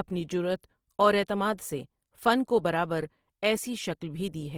اپنی جرأت اور اعتماد سے فن کو برابر ایسی شکل بھی دی